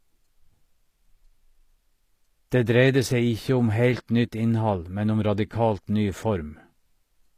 Det dreidde seg ikkje om heilt nytt innhald, men om radikalt ny form.